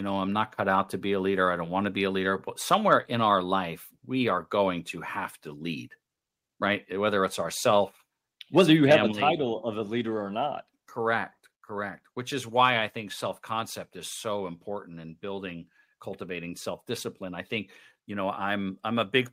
know, I'm not cut out to be a leader. I don't want to be a leader. But somewhere in our life, we are going to have to lead, right? Whether it's ourself whether you have family. a title of a leader or not. Correct, correct. Which is why I think self concept is so important in building, cultivating self discipline. I think you know I'm I'm a big